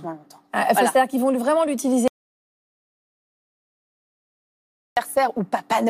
vachement longtemps. Ah, c'est-à-dire qu'ils vont vraiment l'utiliser anniversaire ou Papa